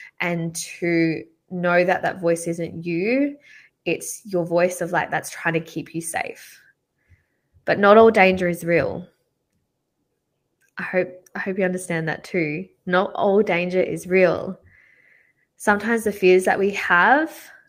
and to know that that voice isn't you. It's your voice of like that's trying to keep you safe. But not all danger is real. I hope I hope you understand that too. Not all danger is real. Sometimes the fears that we have